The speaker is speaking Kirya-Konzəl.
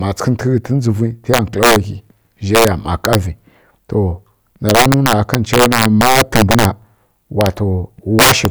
ma tsǝghǝntǝghǝ ghǝntǝn dzuvwi tǝya nkǝlawa ghi zhaiya ma ˈkavǝ to nara nuna akan chewa na ma tǝmbwu na wa shǝrǝ